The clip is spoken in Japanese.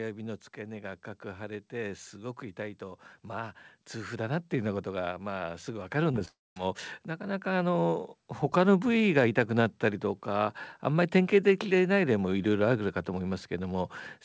親指の付け根が赤く腫れてすごく痛いと、まあ、痛風だなっていうようなことが、まあ、すぐわかるんですもなかなかあの他の部位が痛くなったりとかあんまり典型的でない例もいろいろあるかと思いますけども